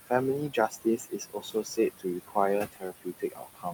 family justice is also said to require therapeutic outcomes